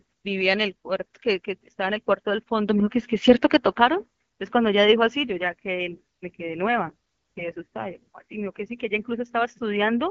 vivía en el cuarto, que, que estaba en el cuarto del fondo, me dijo que es que es cierto que tocaron. Entonces cuando ella dijo así, yo ya que me quedé nueva, quedé asustada. Yo, "¿Cómo así?". me dijo que sí, que ella incluso estaba estudiando